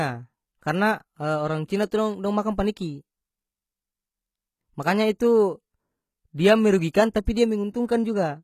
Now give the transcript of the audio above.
cina karena orang cina tu dong- dong makang paniki makanya itu dia merugikan tapi dia menguntungkan juga